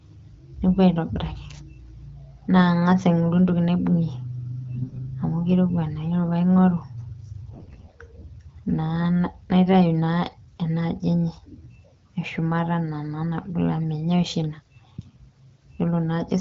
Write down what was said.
neeku aitobiraki na angas aingoru entoki naibungie amu keirowua naa ,ore pee aingoru naa naitayu ena aji enye ena naa eshumata naagoli amu menyae oshi ina,